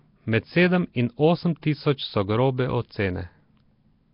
Med sedem in osem tisoč, so grobe ocene.